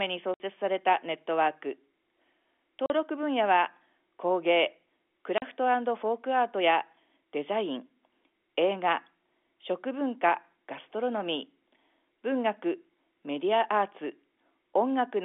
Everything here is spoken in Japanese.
めに創設されたネットワーク。登録分野は、工芸、クラフトフォークアートやデザイン、映画、食文化、ガストロノミー、文学、メディアアーツ、音楽